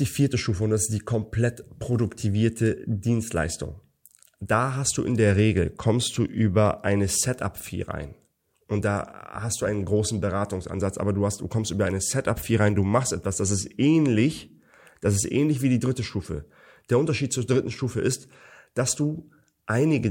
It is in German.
die vierte Stufe und das ist die komplett produktivierte Dienstleistung. Da hast du in der Regel, kommst du über eine Setup-Fee rein. Und da hast du einen großen Beratungsansatz, aber du, hast, du kommst über eine Setup-Fee rein, du machst etwas, das ist ähnlich, das ist ähnlich wie die dritte Stufe. Der Unterschied zur dritten Stufe ist, dass du einige